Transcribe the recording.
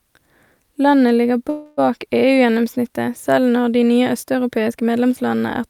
Landet ligger bak EU-gjennomsnittet, selv når de nye østeuropeiske medlemslandene er